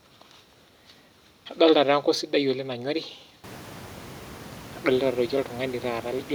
kadolita enkop sidai nanyorie nadolita oltung'ani